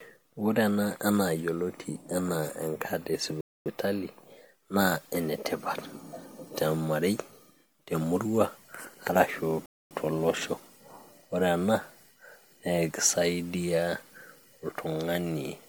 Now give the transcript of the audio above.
ore ena enaa yioloti enaa enkad e sipitali naa enetipat teomarei te murua arashu tolosho ore ena naa ekisaidia oltung'ani